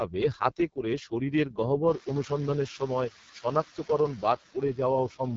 হাতে করে শরীরের গহ্বর অনুসন্ধানের সময় সনাক্তকরণ বাদ পড়ে যাওয়াও